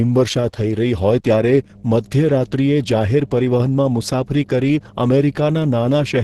હિમવર્ષા થઈ રહી હોય ત્યારે મધ્યરાત્રિએ જાહેર પરિવહનમાં મુસાફરી કરી અમેરિકાના નાના